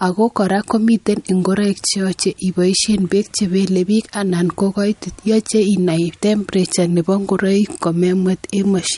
ako kora komiten ndoroik cheyoche iboisien beek chebele biik anan ko koitit yoche inai temperature nepo ngoroik komemwet en